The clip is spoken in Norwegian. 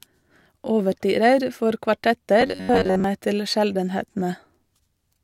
Ouverturer for kvartetter hører med til sjeldenhetene.